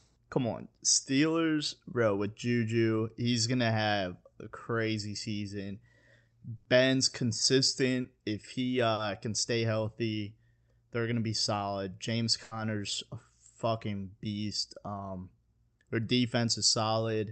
Come on, Steelers, bro. With Juju, he's gonna have a crazy season. Ben's consistent. If he uh, can stay healthy, they're gonna be solid. James Conner's a fucking beast. Um, their defense is solid.